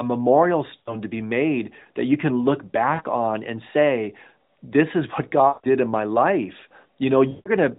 memorial stone to be made that you can look back on and say, This is what God did in my life. You know, you're going to,